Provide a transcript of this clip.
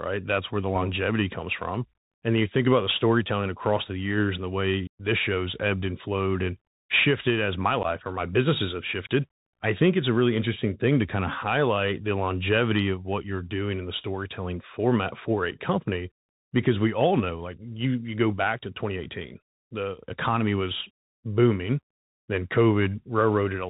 right? That's where the longevity comes from. And you think about the storytelling across the years and the way this show's ebbed and flowed and shifted as my life or my businesses have shifted I think it's a really interesting thing to kind of highlight the longevity of what you're doing in the storytelling format for a company because we all know like you you go back to 2018 the economy was booming then covid railroaded a